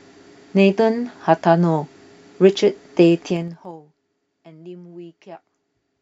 Nathan Richard Tay Tian Hoe and Lim Wee Kiak